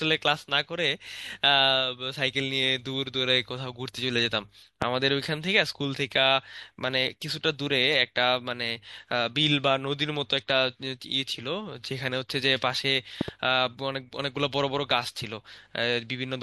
আসলে ক্লাস না করে আহ, সাইকেল নিয়ে দূর দূরে কোথাও ঘুরতে চলে যেতাম আমাদের ওইখান থেকে স্কুল থেকে মানে কিছুটা দূরে একটা মানে আহ, বিল বা নদীর মতো একটা ইয়ে ছিল যেখানে হচ্ছে যে পাশে আহ, অনেক অনেকগুলো বড় বড় গাছ ছিল আহ, বিভিন্ন